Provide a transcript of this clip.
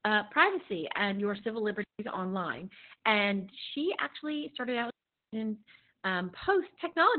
uh, privacy and your civil liberties online. And she actually started Washington um, Post technology